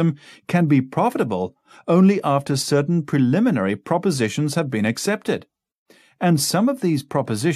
can be profitable only after certain preliminary propositions have been accepted, and some of these propositions